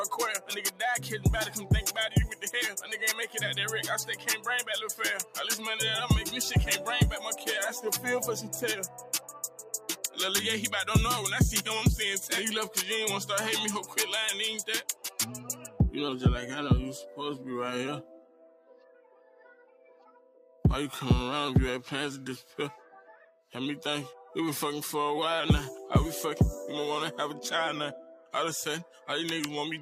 queer. A nigga died catching body, come think about it, you with the hair? A nigga ain't make it out that wreck, I still can't bring back the fair. All this money that I make, this shit can't bring back my care. I still feel for Chantel. Lil' yeah, he bout don't know when I see him, I'm seeing tell. You love cause you ain't wanna start hating me, hope quit lying, ain't that? You know, just like I know, you supposed to be right here. Why you coming around if you had plans to disappear? Let me think, We been fucking for a while now. How we fucking? You don't wanna have a child now. All of a sudden, all you niggas want me